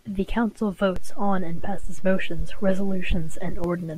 The council votes on and passes motions, resolutions and